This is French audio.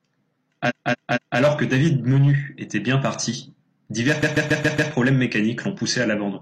Alors que David Menut était bien parti, divers problèmes mécaniques l'ont poussé à l'abandon.